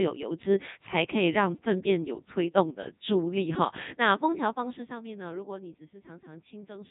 有油脂才可以让粪便有推动的助力哈。那烹调方式上面呢，如果你只是常常清蒸